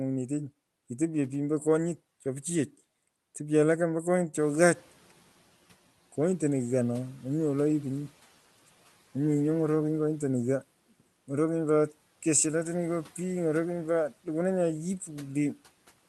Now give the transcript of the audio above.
ny’onyinetenyi. Kiptopyo pich ombo konyut choo ghaach. Konyutonu ghaa mominye wolo ghipinyi. mominye chi nyo ng’orokinyi konyutonu ghaa. ngorokinyi keshulatenenyi ng’o pich. ny’orokinyi pat lukunanyi ayipu kwulee.